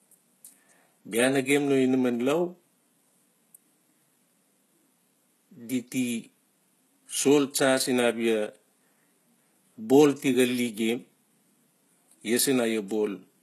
Bia nagem no inaman iau diti soln tsa siin abia buol ti xalili gem. iesen aias